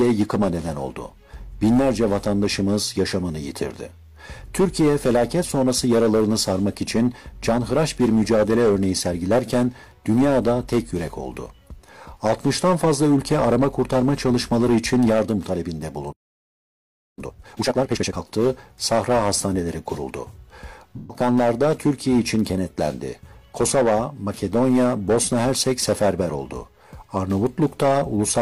yıkıma neden oldu binlerce vatandaşımız yaşamını yitirdi. Türkiye felaket sonrası yaralarını sarmak için canhıraş bir mücadele örneği sergilerken dünyada tek yürek oldu. 60'tan fazla ülke arama kurtarma çalışmaları için yardım talebinde bulundu. Uçaklar peş peşe kalktı, sahra hastaneleri kuruldu. Balkanlarda Türkiye için kenetlendi. Kosova, Makedonya, Bosna Hersek seferber oldu. Arnavutluk'ta ulusal